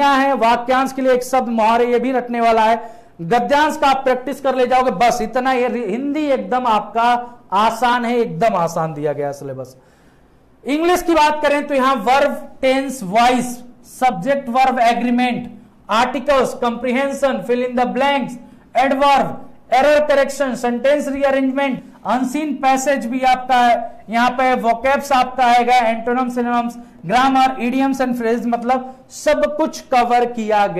हैं वाक्यांश के लिए एक शब्द मोहरे ये भी रटने वाला है गद्यांश का आप प्रैक्टिस कर ले जाओगे बस इतना ये हिंदी एकदम आपका आसान है एकदम आसान दिया गया सिलेबस इंग्लिश की बात करें तो यहां verb tense voice subject verb agreement articles comprehension fill in the blanks adverb error correction sentence rearrangement unseen passage भी आपका है यहां पे वोकेब्स आपका आएगा antonyms synonyms grammar idioms and phrase मतलब सब कुछ कवर किया